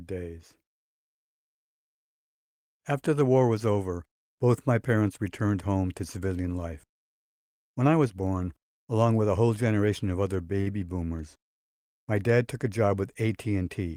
days. After the war was over, both my parents returned home to civilian life. When I was born, along with a whole generation of other baby boomers, my dad took a job with AT&T,